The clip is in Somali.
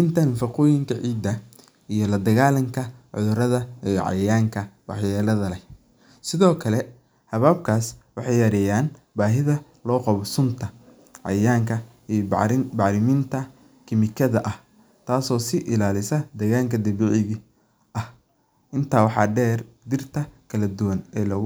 nafaqoyinka ciida iyo ladagalanka cudhurada iyo cayayanka wax yelada leh, sithokale hababkas waxee yareyan sunta cayayanka iyo baxriminta tas oo si ilalisa, intas waxaa der dirta kala duwan oo lagu